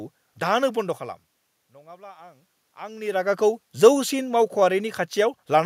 दानो बन्द खालाम, नङाब्ला आं आंनि रागाखौ जौसिन मावख'आरिनि खाथियाव लाना